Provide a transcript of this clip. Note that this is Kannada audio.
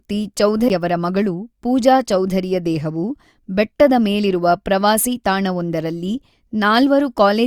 ಚೌಧರಿಯವರ ಮಗಳು ಪೂಜಾ ಚೌಧರಿಯ ದೇಹವು, ಬೆಟ್ಟದ ಮೇಲಿರುವ ಪ್ರವಾಸಿ ತಾಣವೊಂದರಲ್ಲಿ ನಾಲ್ವರು ಕಾಲೇಜು